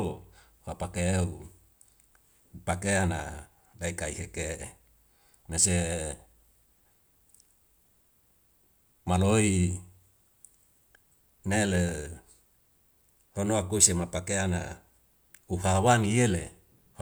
hapaka eu. Pakean lai ka hike nase maloi nele pano kuise na uhawani yele